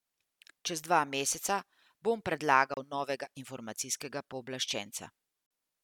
Čez dva meseca bom predlagal novega informacijskega pooblaščenca.